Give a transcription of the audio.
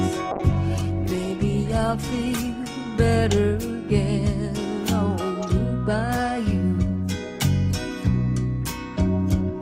Maybe I'll feel better again.